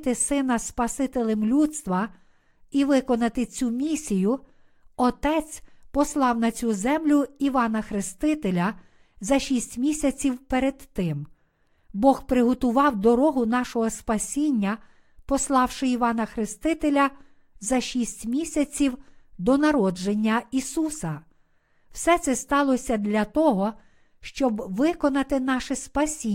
сина Спасителем людства і виконати цю місію, Отець послав на цю землю Івана Хрестителя за шість місяців перед тим. Бог приготував дорогу нашого спасіння, пославши Івана Хрестителя за шість місяців до народження Ісуса. Все це сталося для того, щоб щоб виконати наше спасіння